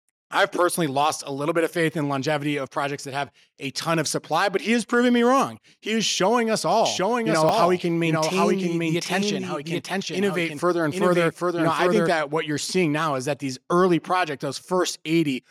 I've personally lost a little bit of faith in longevity of projects that have a ton of supply, but he is proving me wrong. He is showing us all, you know, how he can maintain the the attention, how he can innovate further and further. You know, I think that what you're seeing now is that these early projects, those first 80